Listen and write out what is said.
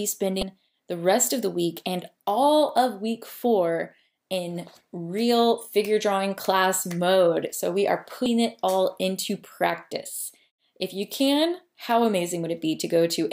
be spending the rest of the week and all of week four in real figure drawing class mode. So we are putting it all into practice. If you can, how amazing would it be to go to